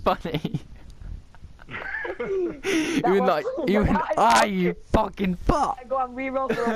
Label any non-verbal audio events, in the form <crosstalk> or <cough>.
funny. <laughs> even like, even I, ah, you fucking fuck! go on, reroll